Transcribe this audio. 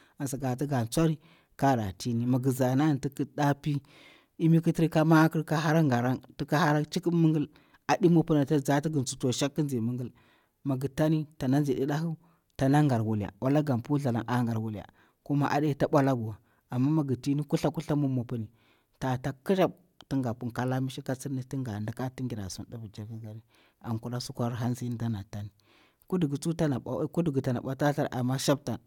an sakati nga tsori, kara tini, mi ngi zani anti imi ƙi tira ka tiramta ka makir ƙi hera gara'a, ƙi hara migil aɗi mopu wa tona nzi didi hu tana gar wule kuma a ɗeta ɓwa lagi wala gan pu thlaang a ger wule ta bwa lagi wa, amma mi ngir tini ku the kuthem ta tala kilem tin nga punke la misha ka tsiani, tin nge ɗikari tin gira simari, an kura sukwar hatsi tina ɗana tani.